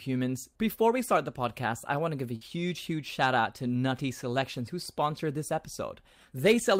humans. Before we start the podcast, I want to give a huge, huge shout out to Nutty Selections, who sponsored this episode. They sell